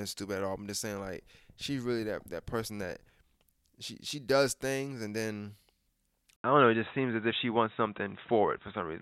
are stupid at all. I'm just saying like she's really that that person that she she does things and then I don't know. It just seems as if she wants something for it for some reason.